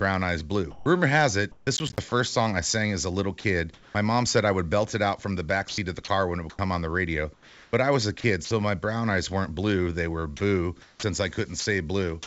Brown Eyes Blue. Rumor has it, this was the first song I sang as a little kid. My mom said I would belt it out from the back seat of the car when it would come on the radio. But I was a kid, so my brown eyes weren't blue, they were boo, since I couldn't say blue.